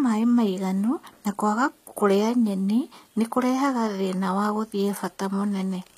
maaĩ maiganu na kwaga kũrĩa nyeni nĩ kũrehaga thĩna wa gũthiĩ bata mũnene